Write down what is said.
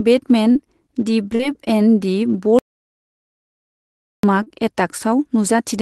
Batman, the brave and the blood अमाक एटाक्सआव नुजाथिदोंमोन।